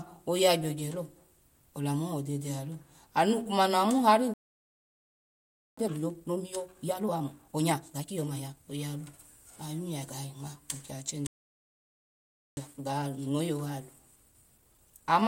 oya gyo gyolo, olamu oni wodede lalo anu kama namu hari gyo liyo nomiyo yalo oya mo nye gakiyo maya, amu ya ga yingma gasheja, ga ngwo ye hoha yalo ama